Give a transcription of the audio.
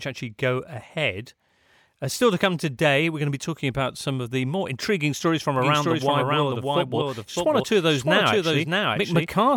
actually go ahead. Uh, still to come today, we're going to be talking about some of the more intriguing stories from around the wide world of football. Just one or two of those now, actually. Mick McCarthy